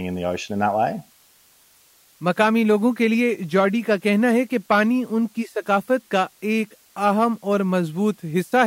in the ocean in that way. مقامی لوگوں کے لیے جارڈی کا کہنا ہے کہ پانی ان کی ثقافت کا ایک اہم اور مضبوط حصہ